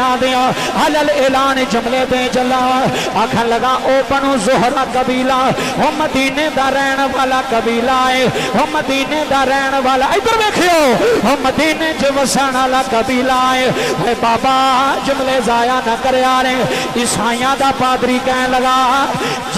ना दया हलल ऐलान जुमले पे चला आखन लगा ओ बनो जोहरा कबीला हम मदीने का रहने वाला कबीला है हम मदीने का रहने वाला इधर देखियो हम मदीने च वसण वाला कबीला है बाबा जुमले जाया ना कर ईसाइया का पादरी कह फरमान लगा